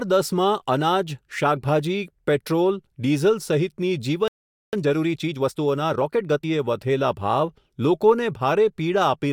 દસ માં અનાજ, શાકભાજી, પેટ્રોલ, ડિઝલ સહિતની જીવન જરૂરી ચીજવસ્તુઓના રોકેટ ગતિએ વધેલા ભાવ લોકોને ભારે પીડા આપી